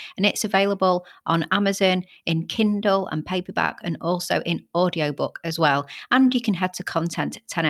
and it's available on Amazon, in Kindle and paperback, and also in audiobook as well. And you can head to content10x.com